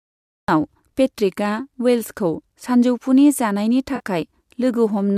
संनाय उनाव, पेट्रिकआ वेल्सखौ साजौफुनि जानायनि थाखाय लोगो हमनो